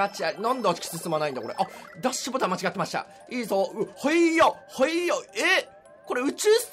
チあなんで進まないんだこれあダッシュボタン間違ってましたいいぞうはいよはいよえこれ宇宙ス